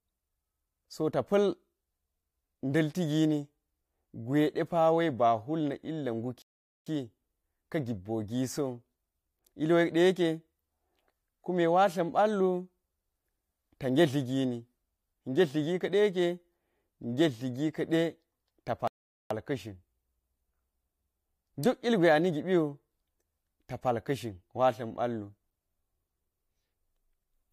so ta pa̱l ndalti gini gwe depawe ba hwulni ilga̱ nguki so ka̱ gibboo gisowu iliwo yek de yeke kume watla̱n ba̱l wuta nge dligini inget dli gi ka̱ ɗe yeke nget dligi ka̱ɗe ta pal ka̱ zhin duk ilgwe ani giɓiwu ta pal ka̱ zhin watla̱n ballu